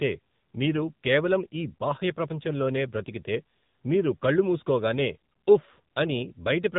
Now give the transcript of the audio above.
మీరు కేవలం ఈ బాహ్య ప్రపంచంలోనే బ్రతికితే మీరు కళ్ళు మూసుకోగానే "ఉఫ్ఫ్....." అని బైటి